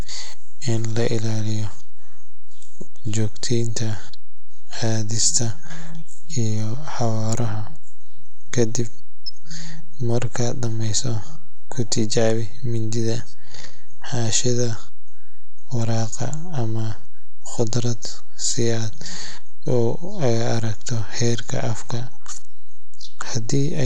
in la ilaaliyo joogtaynta cadaadiska iyo xawaaraha. Kadib markaad dhameyso, ku tijaabi mindida xaashida warqadda ama khudrad si aad u aragto heerka afka. Haddii